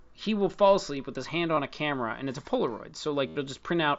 he will fall asleep with his hand on a camera and it's a Polaroid. So like it'll just print out